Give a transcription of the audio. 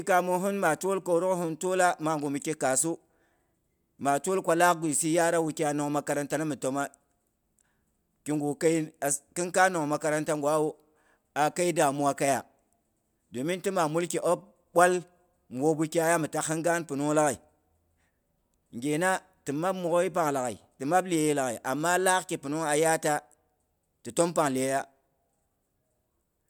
maa twol kaamohin twola, magu mi khi kaahu, ma twol ko laak gwisi, yaara nukyai nong makarantana mi toma. Kign kei khin kai nong makaranta gwawu, a kei damuwa keiya. Domin ti maa mulki ob bwal mi wop wukyaiya mi tagh hin gaan pinung lagghai. Nghe na ti map mwoghu pang lagghai, ti map leyei laghai amma laak kipi nung a yaar ta, ti tom pang leyeiya